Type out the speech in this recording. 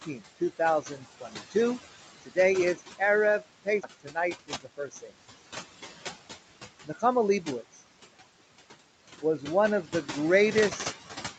15th, 2022. Today is Erev Pesach. Tonight is the first Seder. Nechama Leibowitz was one of the greatest